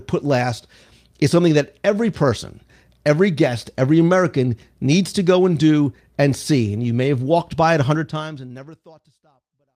put last is something that every person every guest, every American needs to go and do and see. And you may have walked by it a hundred times and never thought to stop, but